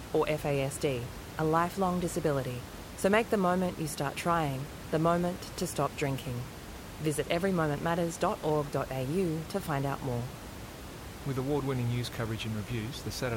or FASD, a lifelong disability. So make the moment you start trying the moment to stop drinking. Visit everymomentmatters.org.au to find out more. With award winning news coverage and reviews, the Saturday